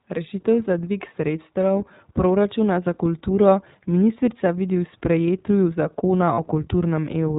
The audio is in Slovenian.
Rešitev za dvig sredstev proračuna za kulturo ministrica vidi v sprejetju zakona o kulturnem evru.